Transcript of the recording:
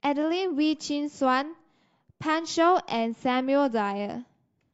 Adelene Wee Chin Suan Pan Shou and Samuel Dyer